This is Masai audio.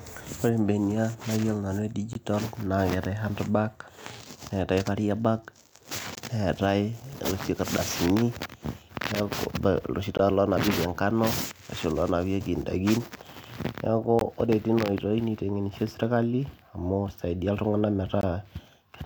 ore imbenia nayiolo nanu e digital naa keetae handbag neetae carrier bag neetae enoshi kardasini neeku iloshi taa loonapieki enkano ashu iloonapieki indaikin niaku ore teina oitoi niteng'enishe serikali amu isaidia iltung'anak metaa